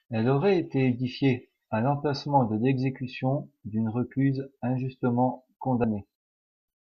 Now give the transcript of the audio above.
Elle aurait été édifiée à l'emplacement de l'exécution d'une recluse injustement condamnée.